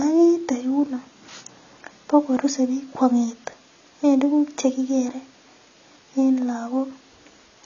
kiite yuno bokoruse biik kwong'et en tuguk chekikere en lakok.